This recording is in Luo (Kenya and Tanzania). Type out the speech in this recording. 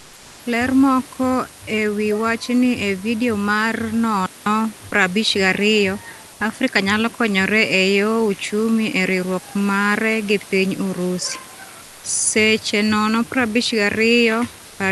Ler moko ewi wachni e video mar 0:52, Afrika nyalo konyore eyo uchumi e riwruok mare gi piny Urusi, seche 0:52 24